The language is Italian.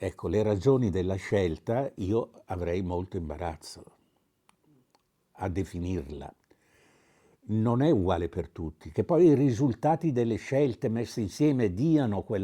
ecco, le ragioni della scelta, io avrei molto imbarazzo a definirla. Non è uguale per tutti, che poi i risultati delle scelte messe insieme diano